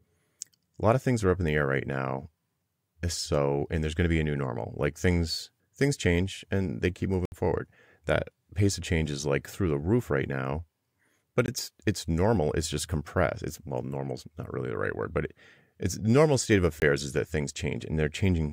a lot of things are up in the air right now. So, and there's going to be a new normal. Like things things change and they keep moving forward. That pace of change is like through the roof right now, but it's it's normal. It's just compressed. It's well, normal's not really the right word, but it, it's normal state of affairs is that things change and they're changing